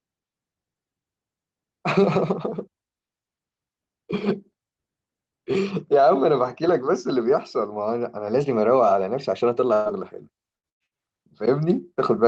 يا عم أنا بحكي لك بس اللي بيحصل ما هو أنا أنا لازم أروق على نفسي عشان أطلع شغل حلو فاهمني تاخد بقى